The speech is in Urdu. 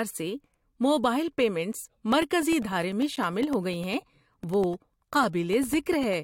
سے موبائل پیمنٹس مرکزی دھارے میں شامل ہو گئی ہیں وہ قابل ذکر ہے۔